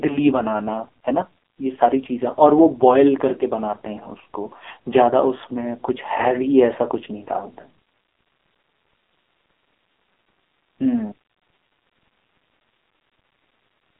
इडली बनाना है ना ये सारी चीज़ें और वो बॉयल करके बनाते हैं उसको ज्यादा उसमें कुछ हैवी ऐसा कुछ नहीं डालते हम्म